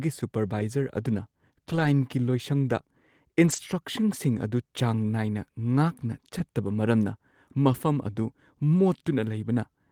supervisor ꯑꯗꯨꯅ ꯀ꯭ꯂꯥꯢꯟꯠꯀꯤ ꯂꯣꯏꯁꯪꯗ ꯏꯟꯁ꯭ꯇ꯭ꯔꯛꯁꯟꯁꯤꯡ ꯑꯗꯨ ꯆꯥꯡ ꯅꯥꯏꯅ ꯉꯥꯛꯅ ꯆꯠꯇꯕ ꯃꯔꯝꯅ ꯃꯐꯝ ꯑꯗꯨ ꯃꯣꯠꯇꯨꯅ ꯂꯩꯕꯅ